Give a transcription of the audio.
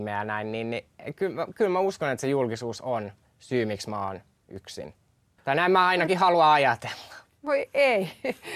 nimeä näin, niin, niin kyllä, kyllä mä uskon, että se julkisuus on syy, miksi mä oon yksin. Tai näin mä ainakin haluan ajatella. Voi ei.